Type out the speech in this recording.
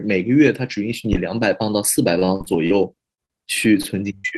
每个月它只允许你两百磅到四百磅左右去存进去。